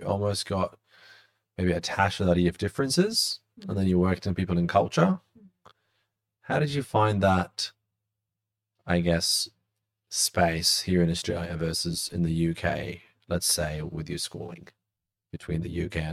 almost got maybe attached to the idea of differences. Mm-hmm. And then you mm-hmm. worked in people and culture. Mm-hmm. How did you find that, I guess, space here in Australia versus in the UK, let's say, with your schooling between the UK and